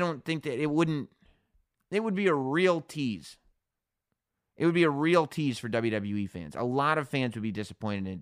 don't think that it wouldn't, it would be a real tease it would be a real tease for WWE fans. A lot of fans would be disappointed